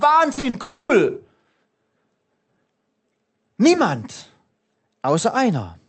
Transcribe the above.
Wahnsinn, cool. Niemand, außer einer,